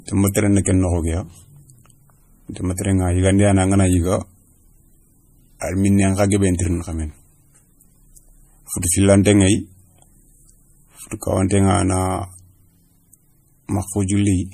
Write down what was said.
denba téréna ké nokho ké ya, denba téréηa yigandé yani angana yiga a ya minné nkha guébé ntirindi kha méné, foutou filanté ηéyi, foutou kawantéηa na makha fodji léye